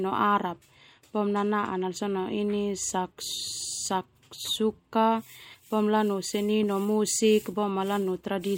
no Arab nanaan nala sona shaksuka lanu seni no musik boema lanu